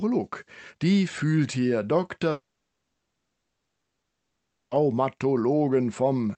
Lurolog. Die fühlt hier Dr. Sporttraumatologen vom